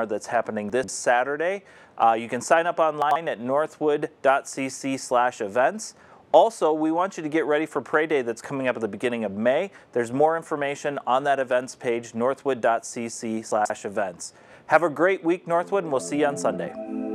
that's happening this Saturday. Uh, you can sign up online at northwood.cc slash events. Also, we want you to get ready for Pray Day that's coming up at the beginning of May. There's more information on that events page, northwood.cc slash events. Have a great week, Northwood, and we'll see you on Sunday.